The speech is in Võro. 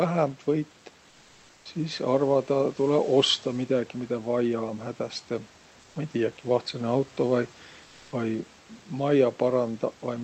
vähämb võit, sis arvadaq tulõ ostaq midägi, midä vaia um hädäste. Ma ei tiiäki, vahtsõnõ auto vai, vai majja parandaq vai